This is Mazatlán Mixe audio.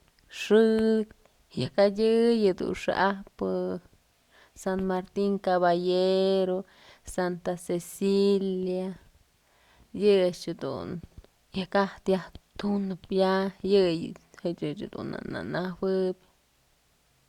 xë yak jadyë yëdun xa'ajpë san martin caballero, santa cecilia, yë a'ax jedun xak jatë yay tunëp ya yëyëch ëch dun na najueb.